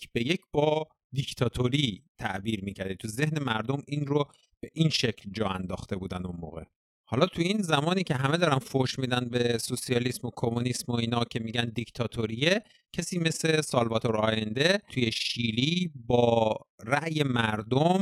به یک با دیکتاتوری تعبیر میکرده تو ذهن مردم این رو به این شکل جا انداخته بودن اون موقع حالا تو این زمانی که همه دارن فوش میدن به سوسیالیسم و کمونیسم و اینا که میگن دیکتاتوریه کسی مثل سالواتور آینده توی شیلی با رأی مردم